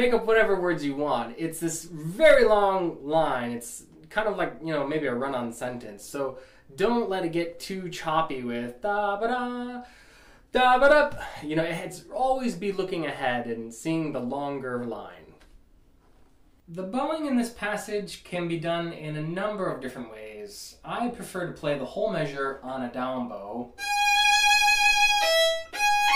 up whatever words you want. It's this very long line. It's kind of like, you know, maybe a run on sentence. So don't let it get too choppy with da ba da da ba da, You know, it's always be looking ahead and seeing the longer line. The bowing in this passage can be done in a number of different ways. I prefer to play the whole measure on a down bow,